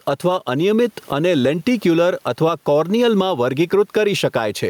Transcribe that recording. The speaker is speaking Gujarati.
અથવા અનિયમિત અને લેન્ટિક્યુલર અથવા કોર્નિયલમાં વર્ગીકૃત કરી શકાય છે.